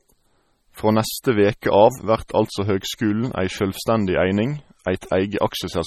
Frå neste veke av vert altså høgskulen ei sjølvstendig eining, eit eige aksjeselskap